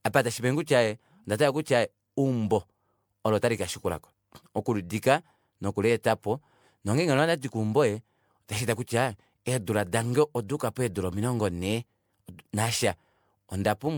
apatashipenge kutya ondatala kutya eumbo olo tali kashikulako okulidika nokuleetapo nongenge nee ondadiki eumbo otasheeta kutya eedula dange odayuka peedula omilongo nhee nasha ondapumbwa